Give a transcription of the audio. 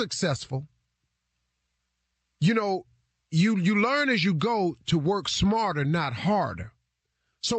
successful, you know, you, you learn as you go to work smarter, not harder. So